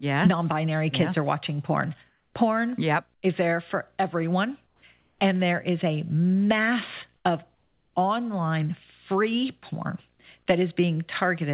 Yes. Non binary kids yes. are watching porn. Porn yep. is there for everyone. And there is a mass of online free porn that is being targeted